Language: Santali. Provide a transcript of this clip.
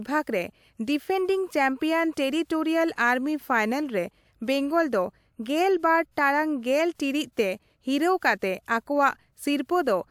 ᱵᱤᱵᱷᱟᱜᱽ ᱨᱮ, defending champion territorial army final ᱨᱮ ᱵᱮᱝᱜᱚᱞ ᱫᱚ ᱜᱮᱞᱵᱟᱨ ᱴᱟᱲᱟᱝ ᱜᱮᱞ ᱴᱤᱲᱤᱡ ᱛᱮ ᱦᱤᱨᱟᱹᱣ ᱠᱟᱛᱮ ᱟᱠᱚᱣᱟᱜ ᱥᱤᱨᱯᱟᱹ ᱫᱚ